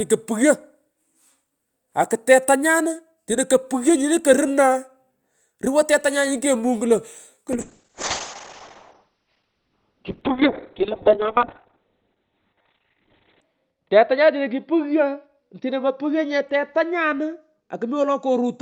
kopughyo akutetanyan atino kopughyo tini koru naah ruwoy tetanyari tini kumany klo klo vfuuuu ki9paghyo kilumta nyoman kumugh tetanyan tino kipughyo tino mopughyonye akumi wolo korutan